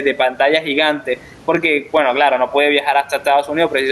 de pantalla gigante, porque, bueno, claro, no pude viajar hasta Estados Unidos precisamente